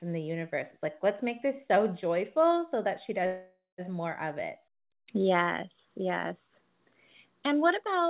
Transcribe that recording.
from the universe. It's like, let's make this so joyful so that she does more of it. Yes, yes. And what about